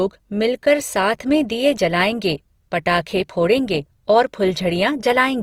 लोग मिलकर साथ में दिये जलाएंगे, पटाके फोड़ेंगे औऱ फुलझड़ियाँ जलाएंगे।